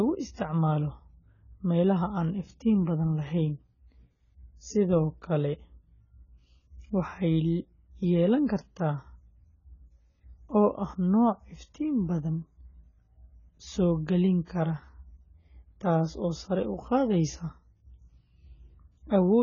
lagu isticmaalo meelaha aan iftiin badan lahayn. Sidoo kale, waxay yeelan kartaa, oo ah nooc iftiin badan soo galin kara, taas oo sare u qaadaysa awoodda